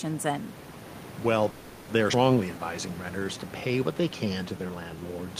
end? Well, they're strongly advising renters to pay what they can to their landlords